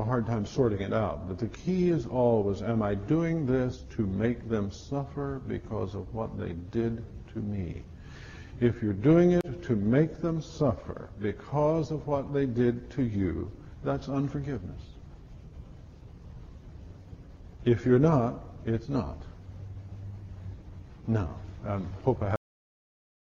hard time sorting it out. But the key is always, am I doing this to make them suffer because of what they did to me? If you're doing it to make them suffer because of what they did to you, that's unforgiveness. If you're not, it's not. Now, I hope I